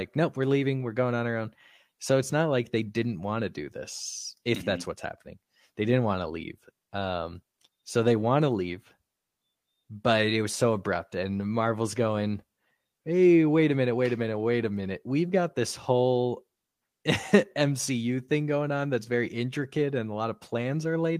nope, we're leaving, we're going on our own. So it's not like they didn't want to do this, if mm-hmm. that's what's happening. They didn't want to leave. Um, so they want to leave, but it was so abrupt. And Marvel's going, hey, wait a minute, wait a minute, wait a minute. We've got this whole MCU thing going on that's very intricate and a lot of plans are laid